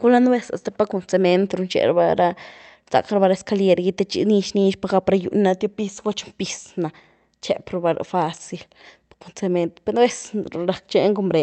gulá nu’ vez hasta pa’ cun cement runxé raba ra runzak raba ra ecaler gy te txi nix-nix pa gap ra gyúh ni na tiop piz gulá chon piz na, chep raba ry fácil cun cement, nu’ vez rakcheny cun bred,